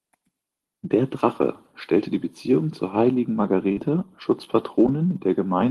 Der "Drache" stellt die Beziehung zur heiligen Margareta, Schutzpatronin der Gemeinde